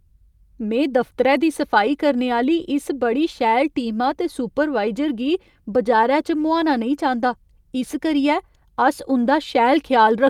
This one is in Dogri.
में दफतरै दी सफाई करने आह्‌ली इस बड़ी शैल टीमा ते सुपरवाइजर गी बजारै च मुहाना नेईं चांह्दा। इस करियै, अस उं'दा शैल ख्याल